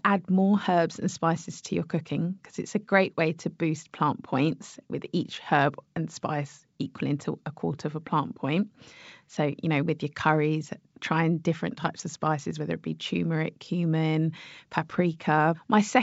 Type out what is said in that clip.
add more herbs and spices to your cooking because it's a great way to boost plant points with each herb and spice equaling to a quarter of a plant point. So, you know, with your curries, trying different types of spices, whether it be turmeric, cumin, paprika. My